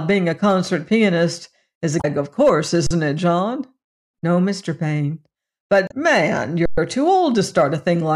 being a concert pianist is a of course, isn't it, John? No, Mr. Payne, but man, you're too old to start a thing